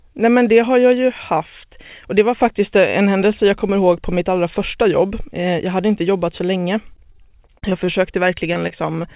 nej men det har jag ju haft. Och det var faktiskt en händelse jag kommer ihåg på mitt allra första jobb. Eh, jag hade inte jobbat så länge. Jag försökte verkligen liksom